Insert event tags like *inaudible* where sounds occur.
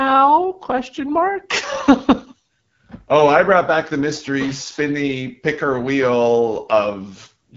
how question mark *laughs* oh, I brought back the mystery spinny picker wheel of